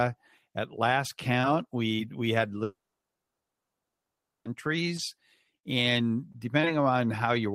at last count we we had countries and depending on how you're